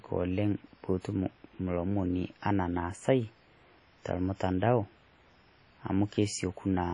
oleng' enaa piitum olomoni tenkoitoi ormutandao enaa enaasau amu kesieku naa